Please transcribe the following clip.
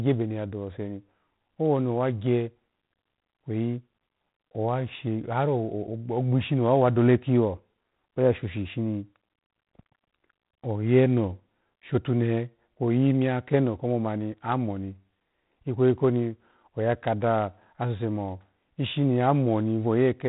gyu be ni ya dose ni, owoni owagye kweyi gbishini owa wadole kiyo, oya shoshini, oyeno shotunehe kwo oyimiya keno komoma namani kweyi koni oya kadoselse mo ishi na moni voyike,